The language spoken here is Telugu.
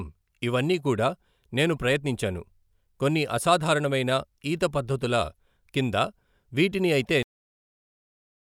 ఇవన్నీ కూడా నేను ప్రయత్నించాను, కొన్ని అసాధారణమైన ఈత పద్ధతుల కింద వీటిని అయితే